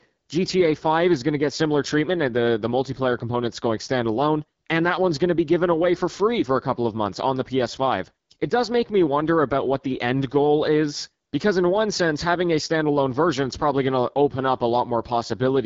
GTA 5 is going to get similar treatment, and the, the multiplayer component's going standalone, and that one's going to be given away for free for a couple of months on the PS5. It does make me wonder about what the end goal is because, in one sense, having a standalone version is probably going to open up a lot more possibilities